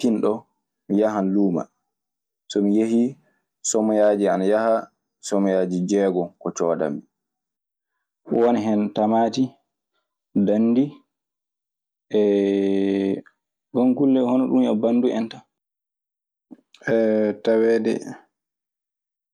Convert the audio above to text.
pinɗo, mi yaham luma. So mi yehi somoyaji ana yaha somoyaji diegon ko ciodamni. Won hen tamaati, dandi, won kulle hono ɗun e bandun en tan. Tawee